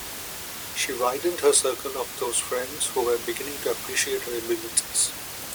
She widened her circle of those friends who were beginning to appreciate her abilities.